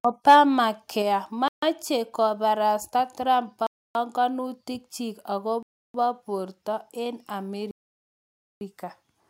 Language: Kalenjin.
Obamacare: Meche koborosta Trump panganutik chiik akobo borto eng Amerika